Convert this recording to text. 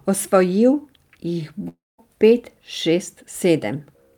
Osvojil jih pet, šest, sedem.